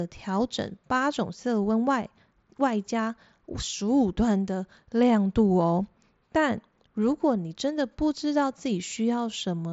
调整八种色温外，外加。十五段的亮度哦，但如果你真的不知道自己需要什么